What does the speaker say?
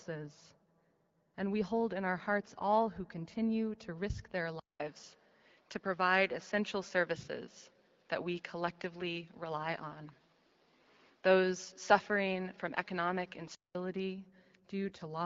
losses, and we hold in our hearts all who continue to risk their lives to provide essential services that we collectively rely on. Those suffering from economic instability due to